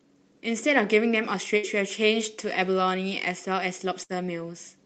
instead of giving them ostrich we have changed to abalone as well as lobster meals